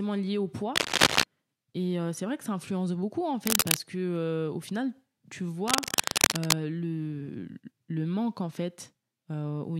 liées au poids. Et euh, c'est vrai que ça influence beaucoup en fait parce que euh, au final, tu vois euh, le, manque en fait